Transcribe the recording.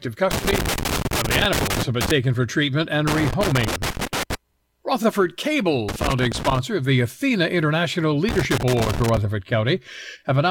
custody, and the animals have been taken for treatment and rehoming. Rutherford Cable, founding sponsor of the Athena International Leadership Award for Rutherford County, have